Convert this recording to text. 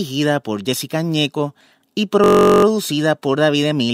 dirigida por Jessica Ñeco y producida por David Emil